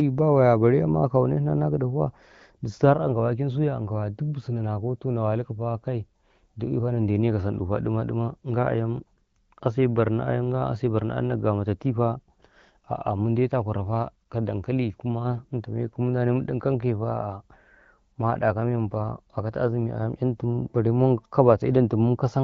ba waya bare ma kau wakan suya, an ka yagiɗ busu na na kau, ka kai, toh na walu kau faa, kai ka sanɗu faa, ɗuma-ɗuma, ga'a yam, as ne bar nau a yam, ga a sai na ga mati faa, ah a munte tu a kwara faa, ka dan kali kumaa, mun da ne mu ɗun kan ka fa yee, mu haɗa me mu faa, a'ah katu azumi yan me tun, bare mu wankau idan tumu, mukasdan